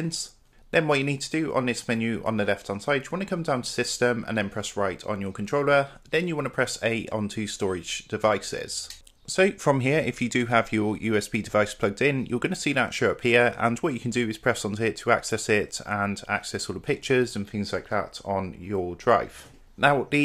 settings. Then what you need to do on this menu on the left hand side, you want to come down to system and then press right on your controller. Then you want to press A onto storage devices. So from here, if you do have your USB device plugged in, you're going to see that show up here. And what you can do is press onto it to access it and access all the pictures and things like that on your drive. Now, the